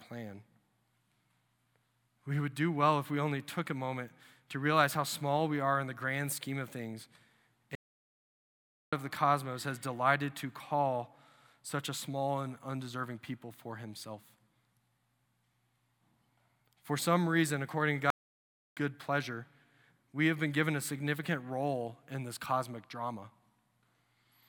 plan. We would do well if we only took a moment to realize how small we are in the grand scheme of things and of the cosmos has delighted to call such a small and undeserving people for himself. For some reason, according to God's good pleasure, we have been given a significant role in this cosmic drama.